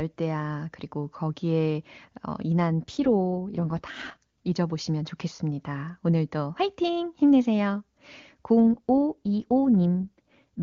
열대야, 그리고 거기에, 어, 인한 피로, 이런 거 다 잊어보시면 좋겠습니다. 오늘도 화이팅! 힘내세요. 0525님,